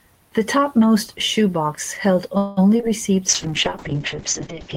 The topmost shoe box held only receipts from shopping trips a decade